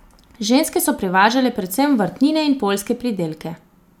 Ženske so prevažale predvsem vrtnine in poljske pridelke.